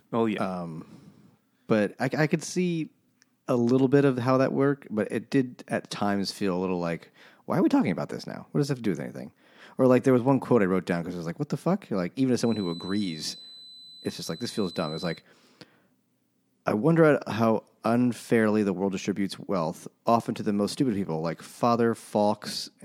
well, yeah. Um, but I, I could see a little bit of how that worked, but it did at times feel a little like, why are we talking about this now? What does it have to do with anything? Or like there was one quote I wrote down because I was like, what the fuck? You're like, even as someone who agrees, it's just like this feels dumb. It's like I wonder how unfairly the world distributes wealth, often to the most stupid people, like Father Fox